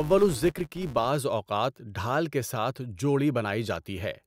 اول الذکر کی بعض اوقات ڈھال کے ساتھ جوڑی بنائی جاتی ہے۔